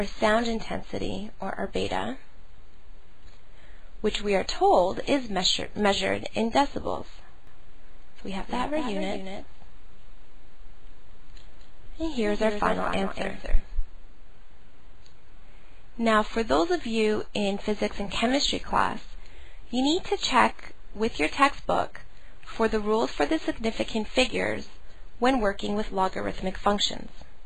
our sound intensity, or our beta, which we are told is measure, measured in decibels. So we have that for units. And here's our final answer. Now for those of you in physics and chemistry class, you need to check with your textbook for the rules for the significant figures when working with logarithmic functions.